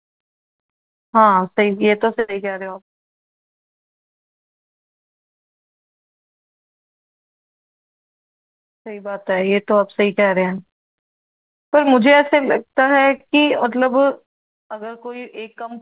हाँ सही ये तो सही कह रहे हो आप सही बात है ये तो आप सही कह रहे हैं पर मुझे ऐसे लगता है कि मतलब अगर कोई एक कम